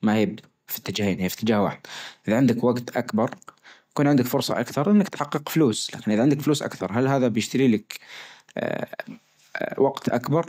ما هي في إتجاهين هي في إتجاه واحد، إذا عندك وجت أكبر يكون عندك فرصة أكثر أنك تحقق فلوس، لكن إذا عندك فلوس أكثر هل هذا بيشتري لك آآ وقت اكبر؟